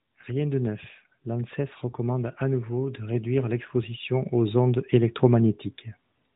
Rien de neuf, l’ANSES recommande à nouveau de réduire l’exposition aux ondes électromagnétiques.